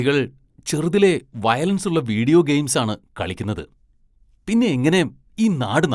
കുട്ടികള്‍ ചെറുതിലെ വയലന്‍സുള്ള വീഡിയോ ഗെയിംസാണ് കളിക്കുന്നത്, പിന്നെങ്ങനെ ഈ നാട്